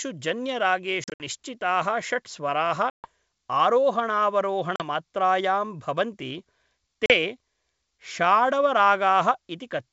जन्यरागेषु निश्चिताः षट् स्वराः आरोहणावरोहणमात्रायां भवन्ति, ते षाडवरागाः इति